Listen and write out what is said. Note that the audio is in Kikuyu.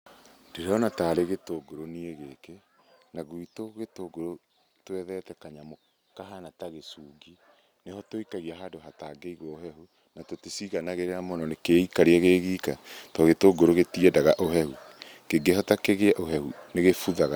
Ndĩrona tarĩ gĩtũngũrũ niĩ gĩkĩ na guitũ gĩtũngũrũ twethete kanyamũ kahana ta gĩcungi, nĩho tũikagia handũ hatangĩiga ũhehu na tũticiganagĩrĩra mũno nĩkĩikarie kĩ ika tondũ gĩtũngũrũ gĩtiendaga ũhehu. Kĩngĩhota kĩgĩe ũhehu nĩ gĩbuthaga